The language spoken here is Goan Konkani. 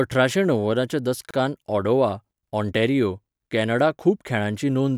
अठराशे णव्वदाच्या दसकांत ऑडोवा, ऑंटॅरियो, कॅनडा खूब खेळांची नोंद